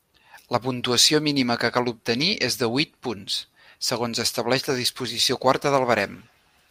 La puntuació mínima que cal obtenir és de huit punts, segons estableix la disposició quarta del barem.